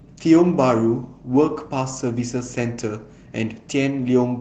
Tiong Bahru Work Pass Services Centre and Tian Leong